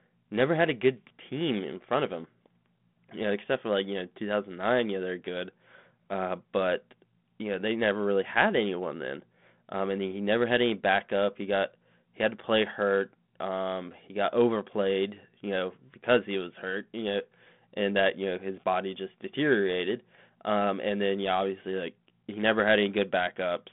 never had a good team in front of him. You know, except for like, you know, 2009, yeah, you know, they're good. Uh, but, you know, they never really had anyone then. Um, and he never had any backup. He got, he had to play hurt. Um, he got overplayed, you know, because he was hurt, you know, and that, you know, his body just deteriorated. Um, and then yeah, obviously like he never had any good backups.